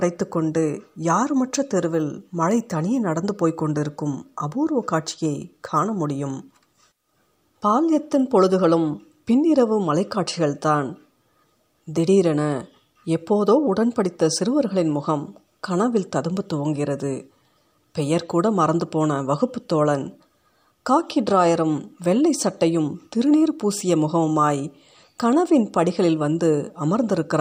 கரைத்து கொண்டு யாருமற்ற தெருவில் மழை தனியே நடந்து போய்க் கொண்டிருக்கும் அபூர்வ காட்சியை காண முடியும் பால்யத்தின் பொழுதுகளும் பின்னிரவு மலைக்காட்சிகள்தான் திடீரென எப்போதோ உடன்படித்த சிறுவர்களின் முகம் கனவில் ததும்பு துவங்கிறது பெயர் கூட மறந்து போன வகுப்பு தோழன் காக்கி டிராயரும் வெள்ளை சட்டையும் திருநீர் பூசிய முகமுமாய் கனவின் படிகளில் வந்து அமர்ந்திருக்கிறான்